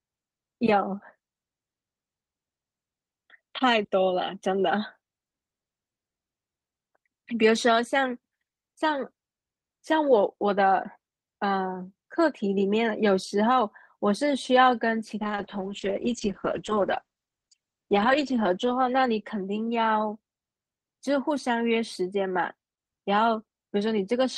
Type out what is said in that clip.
有，太多了，真的。比如说像像像我我的呃课题里面，有时候我是需要跟其他的同学一起合作的，然后一起合作后，那你肯定要就是互相约时间嘛。然后比如说你这个时